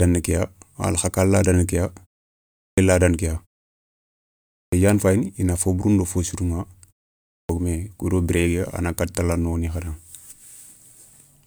ni kéya, ma wala kha ka lada ni kéya, kha laada ni kéya, ké i yana fayini i na fo bourou ndo fo sirouηa bogoumé kou do biréyé ké a na kata tala nowoni khada.